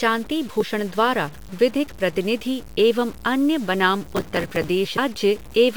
शांति भूषण द्वारा विधिक प्रतिनिधि एवं अन्य बनाम उत्तर प्रदेश राज्य